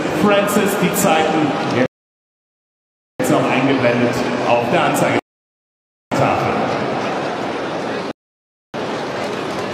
Francis, die Zeiten jetzt noch eingeblendet auf der Anzeigetafel.